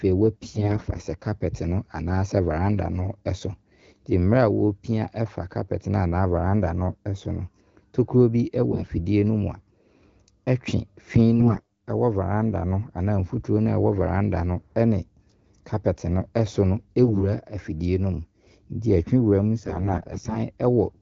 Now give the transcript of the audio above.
wo apia afa carpet no anaa sɛ varanda no ɛso. Nti mmerɛ a wo pia afa carpet no anaa sɛ varanda no so no, tokuro bi ɛwɔ afidie no mu a ɛtwe fii no a ɛwɔ varanda no anaa mfuturo no anaa varanda ɛne carpet no so no awura afidie no mu. Nti ɛtwe wura mu saa no a ɛsane wɔ